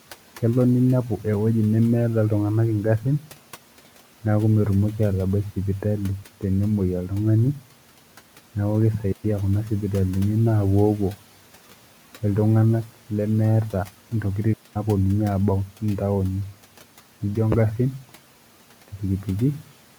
kelo ninepu ewoji nemeeta iltung'anak ingarrin neku metumoki atabai sipitali tenemoi oltung'ani neku kisaidia kuna sipitalini napuopuo iltung'anak intokitin naponunyie abau intaoni nijio ingarrin irpikipiki